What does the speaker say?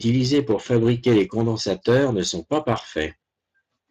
utilisés pour fabriquer les condensateurs ne sont pas parfaits.